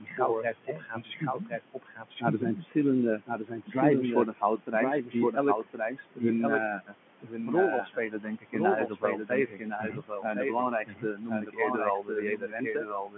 voor hè, die die goudprijs op gaat stuwen? Nou, er zijn verschillende drivers voor de goudprijs die elk hun eh, rol wil spelen, denk ik, in de huidige omgeving. Mhm. Eh, de belangrijkste noemde ik eerder al de reële rente.